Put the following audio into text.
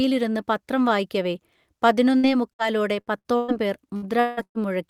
മുറിയിലിരുന്ന് പത്രം വായിക്കവേ പതിനൊന്നേമുക്കാലോടെ പത്തോളംപേർ മുദ്രാവാക്യം മുഴക്കി